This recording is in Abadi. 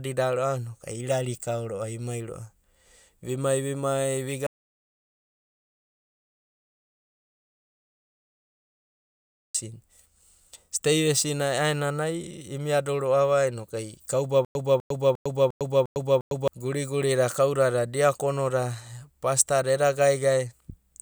dia roa’va, noku irari kao imai roa’va, uimai uimai, vigane, steiesi nai a’aenanai imai do roa’va noku ai kau babaga guri guri da kau dada dia kono da eda gaegae,